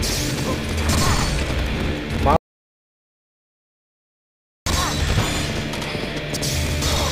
Манать.